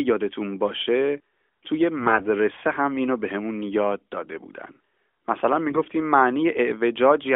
یادتون باشه توی مدرسه هم اینو به همون یاد داده بودن. مثلا میگفتیم معنی اعوجاج